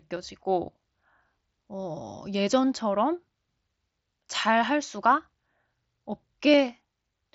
느껴지고, 어, 예전처럼 잘 할 수가 겪게